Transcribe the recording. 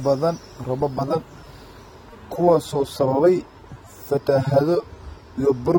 roobab badan, kuwaasoo sababay fatahaado iyo